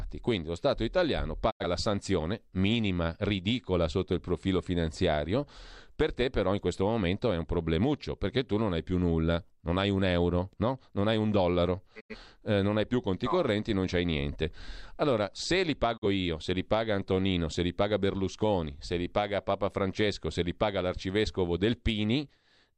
Quindi lo Stato italiano paga la sanzione minima, ridicola sotto il profilo finanziario per te però in questo momento è un problemuccio perché tu non hai più nulla, non hai un euro, no? non hai un dollaro, eh, non hai più conti correnti, non c'hai niente. Allora, se li pago io, se li paga Antonino, se li paga Berlusconi, se li paga Papa Francesco, se li paga l'arcivescovo del Pini,